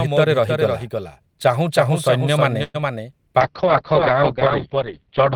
ମୋ ଭିତରେ ରହିଗଲା, ଚାହୁଁ ଚାହୁଁ ସୈନ୍ୟମାନେ, ପାଖଆଖ ଗାଁ ଉପରେ, ଚଢ଼ଉ